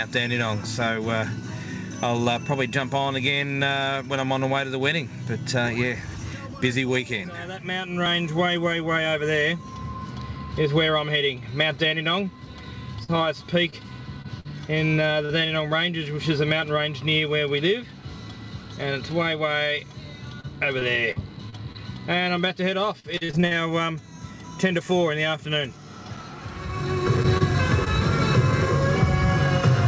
Mount Dandenong. So uh, I'll uh, probably jump on again uh, when I'm on the way to the wedding. But uh, yeah, busy weekend. So that mountain range way, way, way over there is where I'm heading. Mount Dandenong, it's the highest peak in uh, the Dandenong Ranges, which is a mountain range near where we live. And it's way, way over there. And I'm about to head off. It is now um, 10 to 4 in the afternoon.